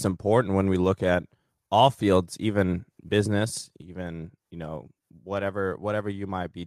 important when we look at all fields, even business, even you know whatever whatever you might be